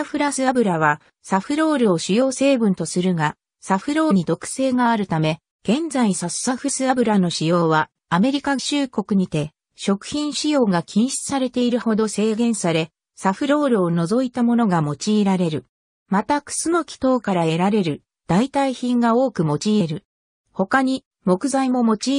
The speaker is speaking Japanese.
フラス油はサフロールを主要成分とするが、サフロに毒性があるため、現在サッサフス油の使用はアメリカ衆国にて食品使用が禁止されているほど制限され、サフロールを除いたものが用いられる。またクスノキ等から得られる代替品が多く用いれる。他に木材も用い